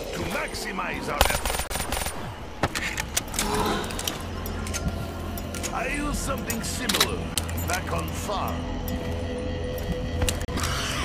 to maximize our efforts. I use something similar confirmed.